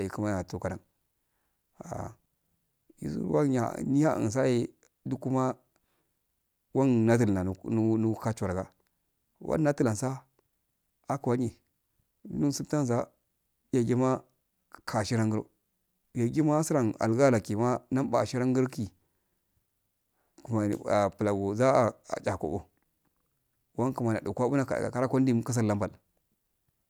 kumani atogadan ah izuwanya niohahum saye dukuma wan nazulu nando nu nukachulu nanga wan natulasa akuwanyi nuitunsaza yagima kashiragi yagima nasurangi algu alakima namba ashiragulki plagoza a achakobo iran kimani ado kwanuna kadego karakondi mukasal